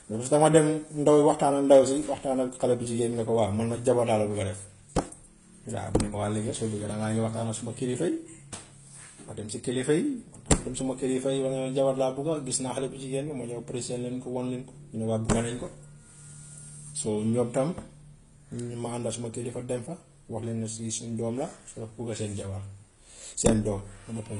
because damaa dem ndaw waxtaan ak ndaw si, waxtaan ak xale bu jigéen bi ne ko waa mu ne ma jabar laa bugg a def waa, mu ne ma waa léegi nag soo buggee dangaa ñëw waxtaan ak suma kilifa yi, ma dem si kilifa yi man tam dem suma kilifa yi ma ne leen jabar laa bugga, gis naa xale bu jigéen bi, ma ñëw present leen ko wan leen ko ñu ne waa bugga nañ ko. So ñoom tam ñu ma ànd ak sama kilifa dem fa wax leen ne sy suñu doom la seen jabar, seen doom,